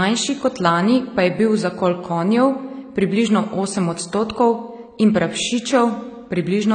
Manjši kot lani pa je bil zakol konjev, približno osem odstotkov, in prašičev, približno